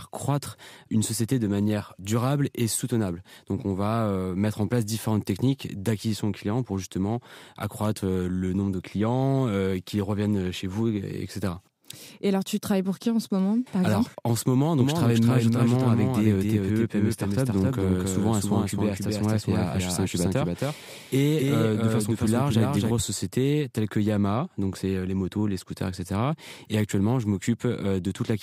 croître une société de manière durable et soutenable. Donc on va euh, mettre en place différentes techniques d'acquisition de clients pour justement accroître euh, le nombre de clients qu'ils euh, qui reviennent chez vous, etc. Et alors, tu travailles pour qui en ce moment, par alors, exemple en ce moment, donc, je travaille majoritairement avec des euh, TPE, PME, start-up, Donc, euh, souvent, elles sont incubées à Station F et à HEC Incubateur. Et de façon plus large, avec des grosses sociétés telles que Yamaha, donc c'est les motos, les scooters, etc. Et actuellement, je m'occupe de toute